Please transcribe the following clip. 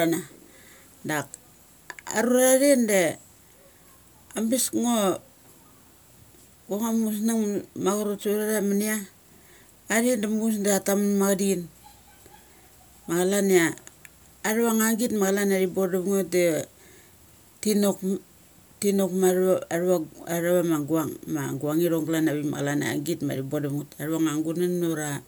na. Dak arura athere da ambes ngo, gua nga musnung ma cha rot savtha tha mania, athere da muchus da tha tammun ma cha di chin. Ma calan ia athava nga git ma thi bon dum ngeth da ti nok m, ti nok ma thuva ma guguang. Ma guang ithong galan avik ma clan agit ma thi bon dum ngeth. Athavang gunan ura